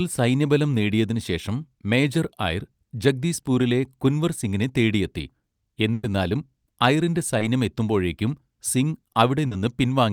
സൈന്യബലം നേടിയതിന് ശേഷം major Eyre ജഗ്ദീസ്പൂരിലെ കുൻവർ സിംഗിനെ തേടിയെത്തി. എന്നിരുന്നാലും ഐറിന്റെ സൈന്യം എത്തുമ്പോഴേക്കും സിംഗ് അവിടെനിന്ന് പിൻവാങ്ങിയിരുന്നു.